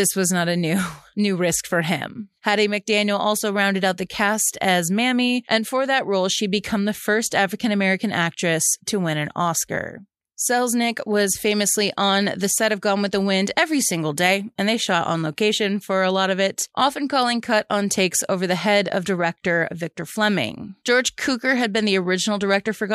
was not a new new risk for him. Hattie McDaniel also rounded out the cast as Mammy, and for that role, she became the first African American actress to win an Oscar. Selznick was famously on the set of Gone with the Wind every single day, and they shot on location for a lot of it, often calling cut on takes over the head of director Victor Fleming. George Cukor had been the original director for